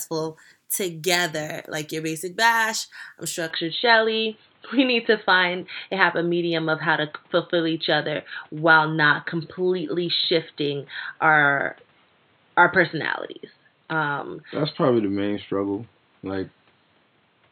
together. Like your basic bash, I'm structured Shelly. We need to find a happy medium of how to fulfill each other while not completely shifting our our personalities. Um, That's probably the main struggle. Like